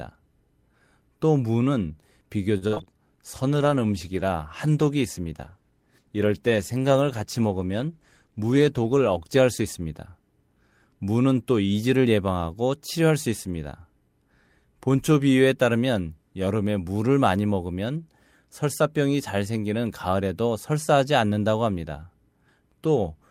또 무는 비교적 서늘한 음식이라 한독이 있습니다. 이럴 때 생강을 같이 먹으면 무의 독을 억제할 수 있습니다. 무는 또 이질을 예방하고 치료할 수 있습니다. 본초 비유에 따르면 여름에 물을 많이 먹으면 설사병이 잘 생기는 가을에도 설사하지 않는다고 합니다. 또